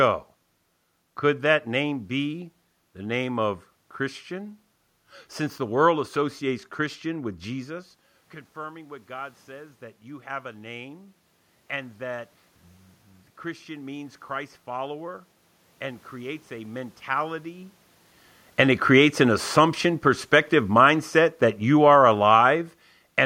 go. Could that name be the name of Christian? Since the world associates Christian with Jesus, confirming what God says that you have a name and that Christian means Christ follower and creates a mentality and it creates an assumption perspective mindset that you are alive and